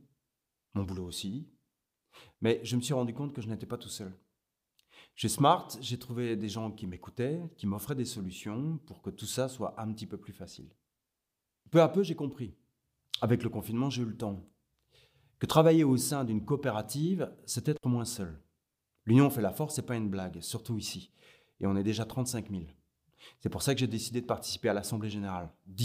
mon boulot aussi, mais je me suis rendu compte que je n'étais pas tout seul. Chez Smart, j'ai trouvé des gens qui m'écoutaient, qui m'offraient des solutions pour que tout ça soit un petit peu plus facile. Peu à peu, j'ai compris. Avec le confinement, j'ai eu le temps. Que travailler au sein d'une coopérative, c'est être moins seul. L'union fait la force, c'est pas une blague, surtout ici et on est déjà 35 000. C'est pour ça que j'ai décidé de participer à l'Assemblée générale,